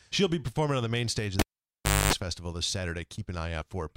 She'll be performing on the main stage of Festival this Saturday. Keep an eye out for a